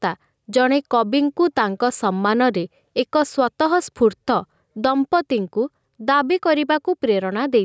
ଜଣେ କବିଙ୍କୁ ତାଙ୍କ ସମ୍ମାନରେ ଏକ ସ୍ୱତଃସ୍ଫୂର୍ତ୍ତ ଦମ୍ପତିଙ୍କୁ ଦାବି କରିବାକୁ ପ୍ରେରଣା